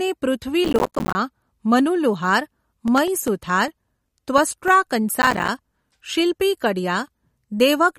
પૃથ્વીલોકમાં મનુ લુહાર, મય સુથાર, ત્વષ્ટ્રા કંસારા, શિલ્પી કડિયા, દૈવજ્ઞ